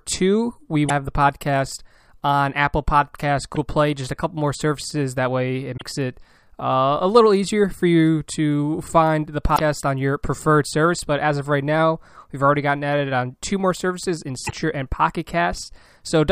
two, we have the podcast on Apple Podcast, Google Play, just a couple more services. That way, it makes it uh, a little easier for you to find the podcast on your preferred service, but as of right now, we've already gotten added on two more services in Stitcher and Pocket Cast. So